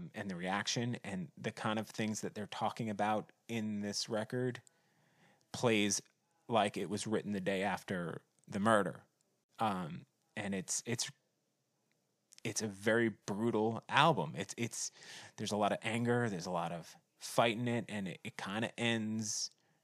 and the reaction and the kind of things that they're talking about in this record plays like it was written the day after the murder. Um, and it's it's it's a very brutal album. It's it's there's a lot of anger. There's a lot of fighting it, and it, it kind of ends